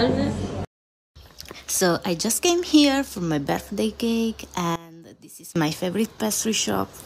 so I just came here for my birthday cake and this is my favorite pastry shop